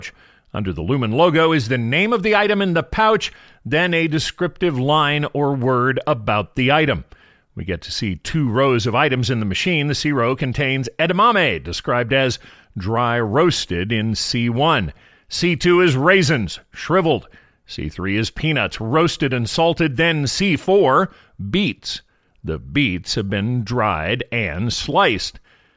Under the Lumen logo is the name of the item in the pouch, then a descriptive line or word about the item. We get to see two rows of items in the machine. The C row contains edamame, described as dry roasted in C1. C2 is raisins, shriveled. C3 is peanuts roasted and salted, then C4, beets. The beets have been dried and sliced.